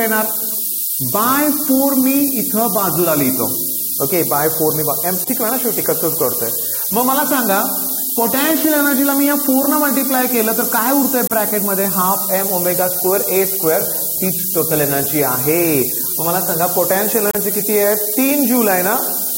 येणार by four मी इथं बाजूला लिहितो ओके बाय फोर मी बा एम सी क्यू आहे ना शेवटी कच्चंच करतोय मग मला सांगा पोटॅन्शियल एनर्जीला मी या फोरनं मल्टिप्लाय केलं तर काय उरतंय ब्रॅकेटमध्ये हाफ एम ओमेगा स्क्वेअर ए स्क्वेअर तीच टोटल एनर्जी आहे मग मला सांगा पोटॅन्शियल एनर्जी किती आहे तीन जूल आहे ना